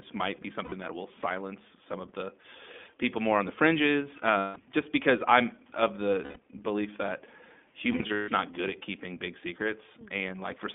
this might be something that will silence some of the people more on the fringes. Um, just because I'm of the belief that humans are just not good at keeping big secrets, and like for